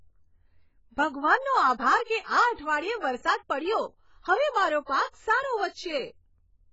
ભગવાનનો આભાર કે આ અઠવાડિયે વરસાદ પડ્યો. હવે મારો પાક સારો વધશે.